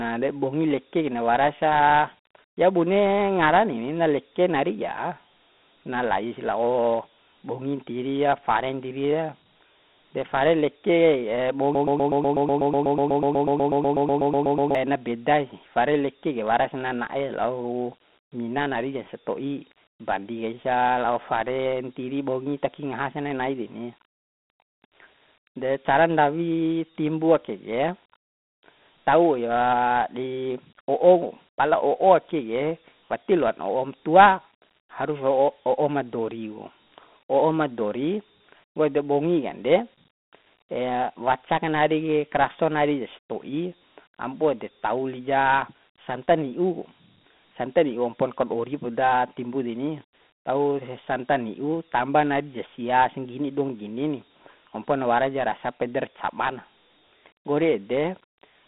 Nah dei bongi leke ke na wara sa ya bune ngaran reni na leke nari ja na lai si lao bongi ntiri ra fare ntiri re de fare leke kai ke bongi na beda sih fare leke ke waras na na'e laoku mina nari jan sato'i bandi kai sa la'o fare ntiri bongi taki ngaha sananai deni de cara ndawi timbu ake ke tau dei o'o ku pala o'o ake ke wati loan o'om tua harus o'o ma dori ku o'o ma dori nggo ede bongi kande waca kanari kai karaso nai jasto'i ampo de tau lija santa ni'u ku santa ni'u ampon kadori poda timbu deni tau ku santa ni'u tamba nari ja sia sanggini duanggini ni ampo wara ja rasa paidar caba na nggori ede